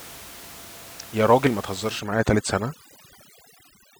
يا راجل ما تهزرش معايا تالت سنه